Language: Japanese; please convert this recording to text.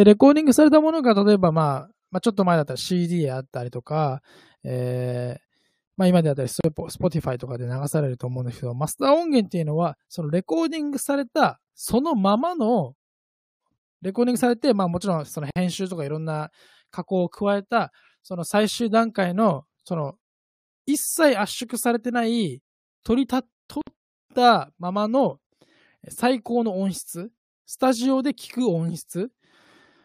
レコーディングされたものが、例えば、まあ、まあ、ちょっと前だったら CD であったりとか、えー、まあ、今であったり Spotify とかで流されると思うんですけど、マスター音源っていうのは、そのレコーディングされたそのままの、レコーディングされて、まあ、もちろんその編集とかいろんな加工を加えた、その最終段階の、その一切圧縮されてない、取りた、取ったままの最高の音質スタジオで聞く音質っ